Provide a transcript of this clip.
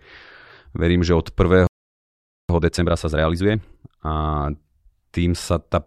verím, že od 1. decembra sa zrealizuje a tým sa tá